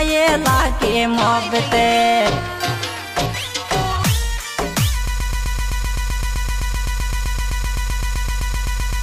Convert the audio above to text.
बायला के मोहब्बत